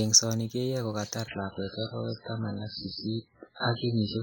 Eng'soni keyoe kokatar lakwet orowek taman ak sist ak kenyisiek